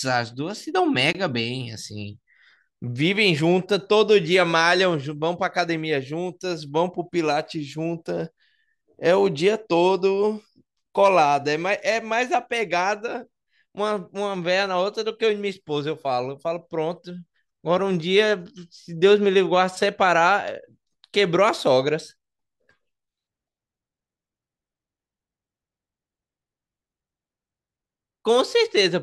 as duas se dão mega bem, assim. Vivem juntas, todo dia malham, ju- vão pra academia juntas, vão pro Pilates juntas. É o dia todo colada. É mais, é mais apegada uma, uma véia na outra do que eu e minha esposa, eu falo. Eu falo, pronto. Agora um dia, se Deus me livrar, separar, eh, quebrou as sogras. Com certeza,